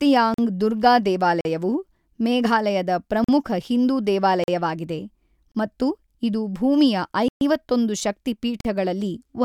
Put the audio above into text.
ನರ್ತಿಯಾಂಗ್ ದುರ್ಗಾ ದೇವಾಲಯವು ಮೇಘಾಲಯದ ಪ್ರಮುಖ ಹಿಂದೂ ದೇವಾಲಯವಾಗಿದೆ ಮತ್ತು ಇದು ಭೂಮಿಯ ಐವತ್ತೊಂದು ಶಕ್ತಿ ಪೀಠಗಳಲ್ಲಿ